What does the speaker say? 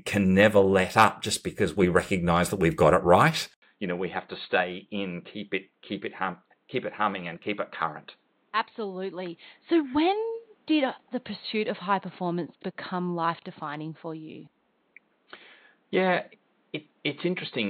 can never let up just because we recognize that we've got it right. You know, we have to stay in, keep it, keep it hum, keep it humming and keep it current. Absolutely. So when did uh, the pursuit of high performance become life defining for you? Yeah, it, it's interesting